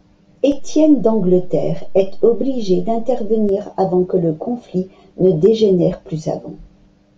Étienne d'Angleterre est obligé d'intervenir avant que le conflit ne dégénère plus avant.